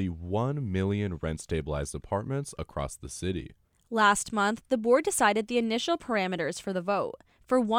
1 million rent stabilized apartments across the city. Last month, the board decided the initial parameters for the vote. For one